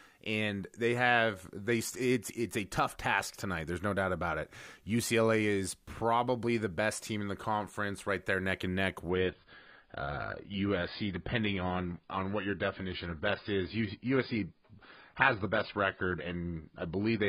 and they have they it's it's a tough task tonight. There's no doubt about it. UCLA is probably the best team in the conference, right there neck and neck with uh, USC, depending on on what your definition of best is. USC has the best record, and I believe they